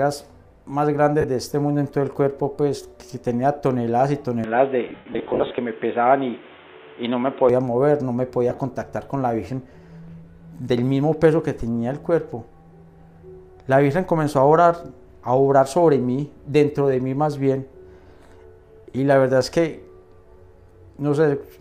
más grandes de este mundo en todo el cuerpo, pues que tenía toneladas y toneladas de, cosas que me pesaban y, no me podía mover, no me podía contactar con la Virgen del mismo peso que tenía el cuerpo. La Virgen comenzó a orar, a obrar sobre mí, dentro de mí más bien. Y la verdad es que, no sé,